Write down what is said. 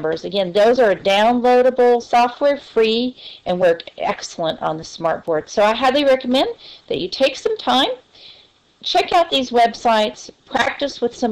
Again, those are downloadable software, free, and work excellent on the smartboard. So I highly recommend that you take some time check out these websites, practice with some